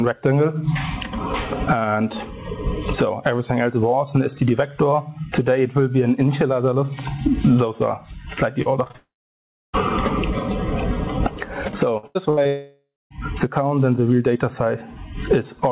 rectangle. And so everything else was an STD vector. Today it will be an initializer list. Those are slightly older So this way, the count and the real data size is